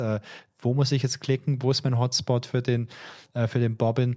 Äh, wo muss ich jetzt klicken? Wo ist mein Hotspot für den, äh, für den Bobbin?